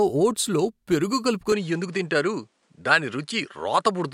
ఓట్స్లో పెరుగు కలుపుకొని ఎందుకు తింటారు? దాని రుచి రోత పుడుతుంది.